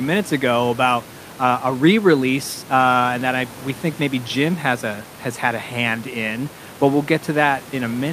minutes ago about uh, a re-release, uh, and that I we think maybe Jim has a has had a hand in, but we'll get to that in a minute.